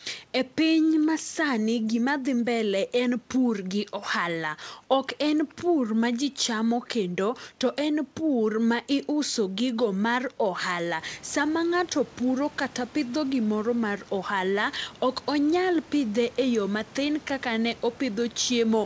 E piny masani, gima dhi mbele en pur gi ohala. Ok en pur ma ji chamo kendo ,to en pur ma iuso gigo mar ohala. Sama ng'ato puro kata pidho gimoro mar ohala, ok onyal pidhe e yo mathin kaka ne opidho chiemo